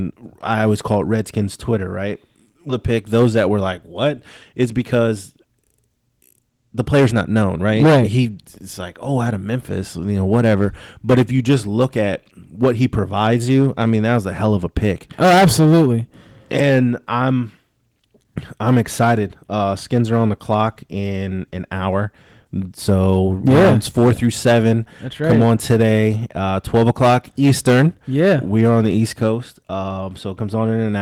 I always call it Redskins Twitter, right? When the pick, those that were like, "What?" is because the player's not known, right? Right. He it's like, oh, out of Memphis, you know, whatever. But if you just look at what he provides you, I mean, that was a hell of a pick. Oh, absolutely. And I'm I'm excited. Uh skins are on the clock in an hour. So yeah. rounds four through seven. That's right. Come on today, uh, twelve o'clock Eastern. Yeah, we are on the East Coast. Um, so it comes on in an